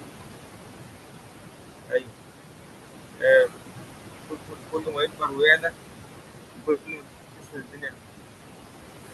ايوه آم، كل كل كل ما يكبر ويعلى كل ما يحس ان الدنيا